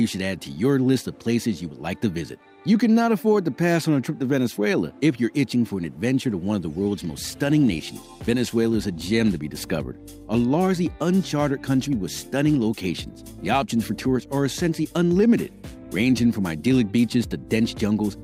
you should add to your list of places you would like to visit. You cannot afford to pass on a trip to Venezuela if you're itching for an adventure to one of the world's most stunning nations. Venezuela is a gem to be discovered, a largely uncharted country with stunning locations. The options for tourists are essentially unlimited ranging from idyllic beaches to dense jungles